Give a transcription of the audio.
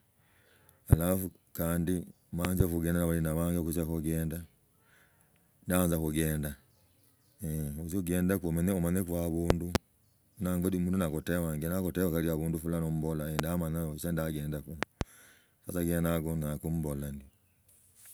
Halafu kandi mala nzia khugendo na abalina banje. Ni khugenda ndayanza khugendakoemanyeko abundu nanga ndi omundu nakutebange nakutebange alia bundu ndi omundu nakutebange nakutebange ali abundu ndi omboro ye ndamanyoho sichira ndo yendaku fulani omboro ye ndamanyaho sichira ndagendaku emiogo kwataga ambwoni, nobuka asubuhi bakhutakili ambwoni ama odechi emiogo tchichio enywelako echai asubuhi ama ligamia lilio chulaa tsa bulahi. Balota abalogoli bamenu mmachina lakini khwakong’ana shikuli abandu bang’afuta, kho abandu kobi bulahi sichira kulichaa bulahi na abunchi arahi kandi mboraa kali oenya ogendekha ololi shia efwanaa.